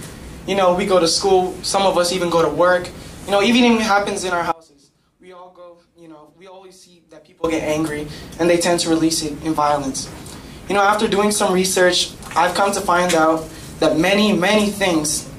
You know, we go to school, some of us even go to work, you know, even if it happens in our get angry and they tend to release it in violence. You know, after doing some research, I've come to find out that many, many things